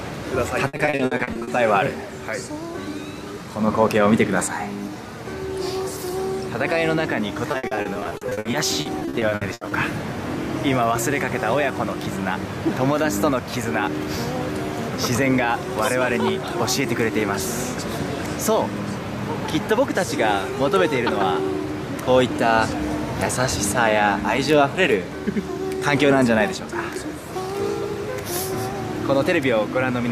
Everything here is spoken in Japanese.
戦いの中に答えはある、はい、この光景を見てください戦いの中に答えがあるのはきっと癒しではないでしょうか今忘れかけた親子の絆友達との絆自然が我々に教えてくれていますそうきっと僕たちが求めているのはこういった優しさや愛情あふれる環境なんじゃないでしょうかこのテレビをご覧の皆